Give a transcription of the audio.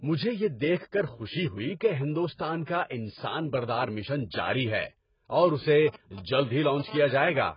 مجھے یہ دیکھ کر خوشی ہوئی کہ ہندوستان کا انسان بردار مشن جاری ہے اور اسے جلد ہی لانچ کیا جائے گا۔